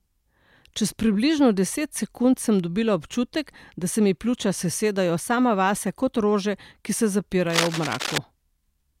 Čez približno deset sekund sem dobila občutek, da se mi pljuča sesedajo sama vase kot rože, ki se zapirajo ob mraku.